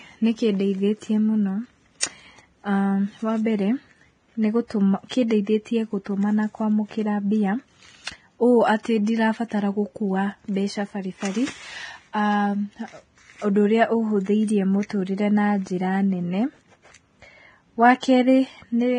nĩkĩndeithĩtie mũno. Wambere nĩ gũtũma kĩndeithĩtie gũtũma na kwamũkĩra mbia, ũũ atĩ ndirabatara gũkua mbeca bari bari, ũndũ ũrĩa ũhũthĩirie mũtũrĩre na njĩra nene, Wakerĩ nĩ